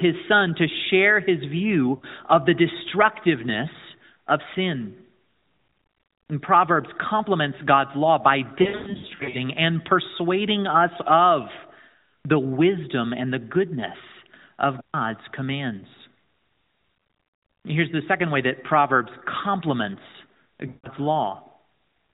his son to share his view of the destructiveness of sin. And Proverbs complements God's law by demonstrating and persuading us of the wisdom and the goodness of God's commands. Here's the second way that Proverbs complements God's law.